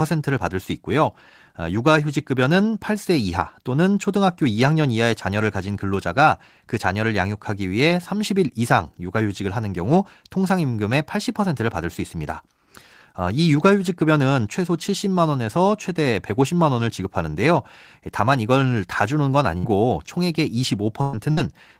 100%를 받을 수 있고요. 아, 육아휴직 급여는 8세 이하 또는 초등학교 2학년 이하의 자녀를 가진 근로자가 그 자녀를 양육하기 위해 30일 이상 육아휴직을 하는 경우 통상 임금의 80%를 받을 수 있습니다. 어, 이 육아휴직 급여는 최소 70만 원에서 최대 150만 원을 지급하는데요. 다만 이걸 다 주는 건 아니고 총액의 25%는